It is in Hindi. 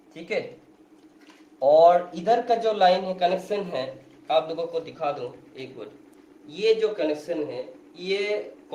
ठीक है और इधर का जो लाइन है कनेक्शन है आप लोगों को दिखा दूं एक बार ये जो कनेक्शन है ये